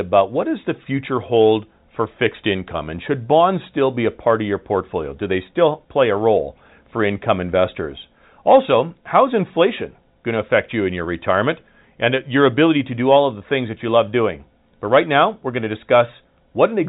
about what does the future hold for fixed income and should bonds still be a part of your portfolio? Do they still play a role for income investors? Also, how's inflation going to affect you in your retirement and your ability to do all of the things that you love doing? But right now, we're going to discuss what an